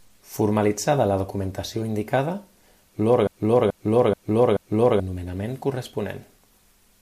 Formalitzada la documentació indicada, l'òrgan nomenament corresponent.